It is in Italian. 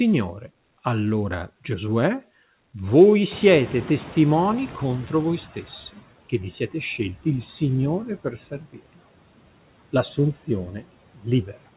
Signore. Allora Giosuè, voi siete testimoni contro voi stessi che vi siete scelti il Signore per servirlo. L'assunzione libera.